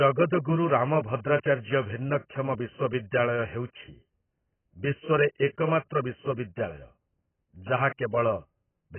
ଜଗଦଗୁରୁ ରାମଭଦ୍ରାଚାର୍ଯ୍ୟ ଭିନ୍ନକ୍ଷମ ବିଶ୍ୱବିଦ୍ୟାଳୟ ହେଉଛି ବିଶ୍ୱରେ ଏକମାତ୍ର ବିଶ୍ୱବିଦ୍ୟାଳୟ ଯାହା କେବଳ